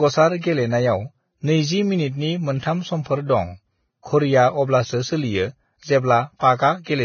रोंग'सार गेलेनायाव नैजि मिनिटनि मोन्थाम समफोर दं, घड़ीया अब्लासो सोलियो जेब्ला पाकआ